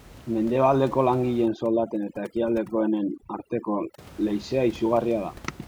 Mendebaldeko langileen soldaten eta ekialdekoenen arteko leizea izugarria da.